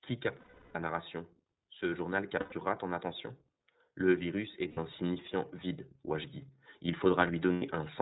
Qui capturera la narration Ce journal capturera ton attention Le virus est un signifiant vide, ai Il faudra lui donner un